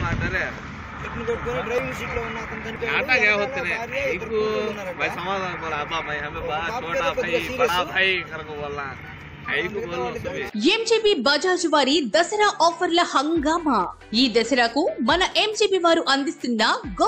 ఇట్ని బజాజ్ వారి దసరా ఆఫర్ల హంగామా ఈ దసరాకు మన ఎంజీబీ వారు అందిస్తున్న